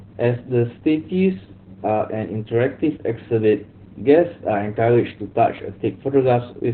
as the statues are an interactive exhibit guest are encouraged to touch and take photographs with